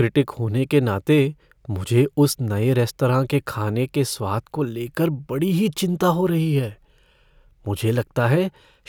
Critic होने के नाते, मुझे उस नए रेस्तरां के खाने के स्वाद को लेकर बड़ी ही चिंता हो रही है। मुझे लगता है